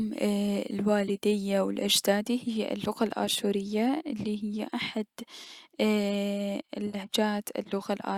لوالدي و لأجدادي هي اللغة الأشورية الي هي احد اللهجات اللغة